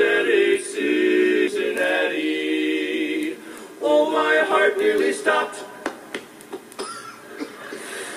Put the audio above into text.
nearly stopped.